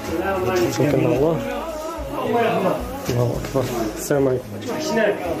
الله الله الله الله عليكم الله اكبر السلام الله وحشناك